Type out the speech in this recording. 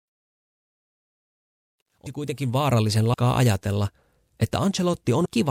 toimii. Olisi kuitenkin vaarallisen laiskaa ajatella, että Ancelotti on kiva